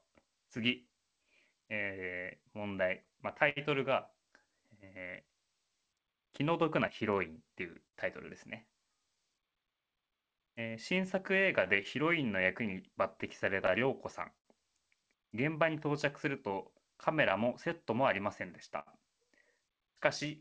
次、えー問題。まあ、タイトルが、えー気の毒なヒロインっていうタイトルですね。えー新作映画でヒロインの役に抜擢された涼子さん。現場に到着すると、カメラもセットもありませんでした。しかし、